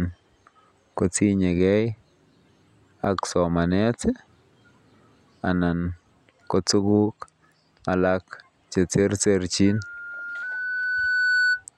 kotinye kei ak somanet anan ko tuguk alak che terterchin.